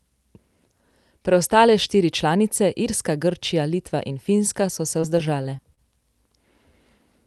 Preostale štiri članice, Irska, Grčija, Litva in Finska, so se vzdržale.